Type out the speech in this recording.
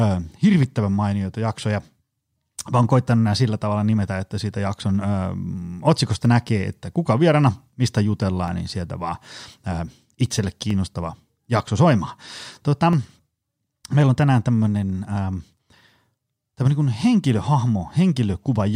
ää, hirvittävän mainioita jaksoja. vaan koittanut nämä sillä tavalla nimetä, että siitä jakson ö, otsikosta näkee, että kuka vierana, mistä jutellaan, niin sieltä vaan ö, itselle kiinnostava jakso soimaan. Tota, meillä on tänään tämmöinen tämmöinen niin henkilöhahmo, henkilökuvajakso.